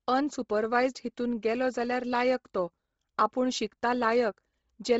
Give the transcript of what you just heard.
unsupervised हितून गेलो जाल्यार लायक तो आपूण शिकता लायक जे